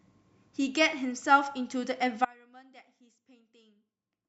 he get himself into the environment